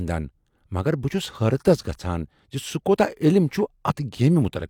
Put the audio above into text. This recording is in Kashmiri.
گندان مگر بہٕ چھس حیرتس گژھان ز سہ کوتاہ علم چھ اتھ گیمِہ متعلق